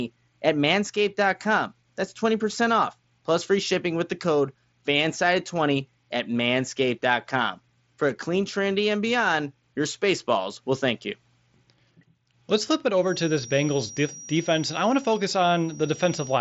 at manscaped.com. That's 20% off, plus free shipping with the code FANSIDE20 at manscaped.com. For a clean, trendy, and beyond, your spaceballs will thank you. Let's flip it over to this Bengals def- defense, and I want to focus on the defensive